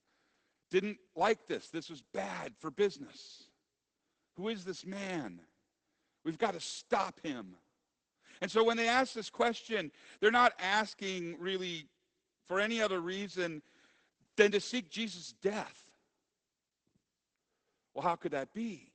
didn't like this. This was bad for business. Who is this man? We've got to stop him. And so when they ask this question, they're not asking really for any other reason than to seek Jesus' death. Well, how could that be?